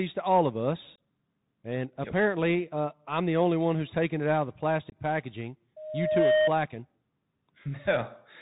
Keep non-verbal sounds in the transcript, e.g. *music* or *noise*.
these to all of us. And yep. apparently, uh, I'm the only one who's taking it out of the plastic packaging. You two are slacking. *laughs* No,